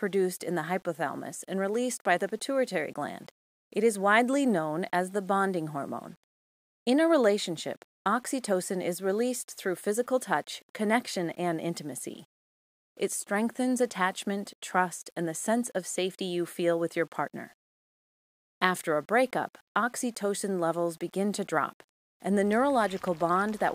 produced in the hypothalamus and released by the pituitary gland. It is widely known as the bonding hormone. In a relationship, oxytocin is released through physical touch, connection, and intimacy. It strengthens attachment, trust, and the sense of safety you feel with your partner. After a breakup, oxytocin levels begin to drop, and the neurological bond that